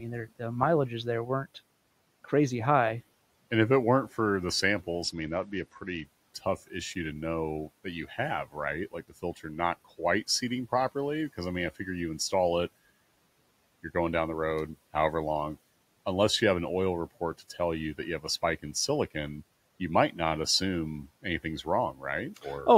mean, the mileages there weren't crazy high. And if it weren't for the samples, I mean, that would be a pretty tough issue to know that you have, right? Like the filter not quite seating properly. Because I mean, I figure you install it, you're going down the road, however long, unless you have an oil report to tell you that you have a spike in silicon, you might not assume anything's wrong, right? Or Oh,